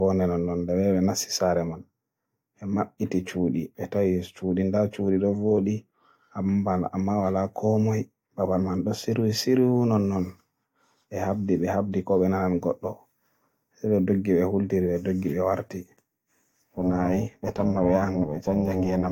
jahaangal ngal ngam gite maɓɓe peera, ɓe annda no duuniyaaru wontiri. Ngam heɓa nonɗum taskanoo ngeendam maɓɓe ɗam ɓe tiitii yeeso. Ngam so haa ɓe anndii no duuniyaaru wontiri, naa duuniyaaru ndu ɓe njooɗi tan. Ɓe annday nonnon ɓe njooɗindirtoo e luttuɓe yimɓe adunaaru. Ka'a kanka woni daliila yahdu maɓɓe ndun ndu ɓe ngaɗi. Boo - ɓe ngaɗii-ndu, ɓe